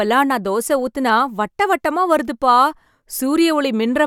எல்லாம் நான் தோசை ஊற்றினால் வட்ட வட்டமாக வருதுப்பா சூரியன் ஓளி மின்னற